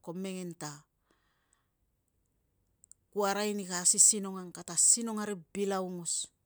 ko mengen ta ku arai ni ke asisinong ang kata asisnong a ri bil aongos